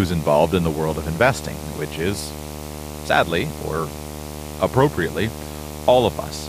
who's involved in the world of investing, which is, sadly or appropriately, all of us.